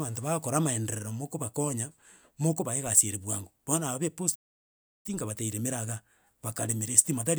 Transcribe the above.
abanto bagokora amaenderero mokobakonya, mokoba egasi ere bwango, bono aba ba eposti ngatebetia remera igaaa, bakaremera estima tari